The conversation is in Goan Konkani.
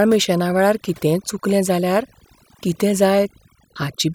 मिशनावेळार कितेंय चुकलें जाल्यार कितें जायत हाची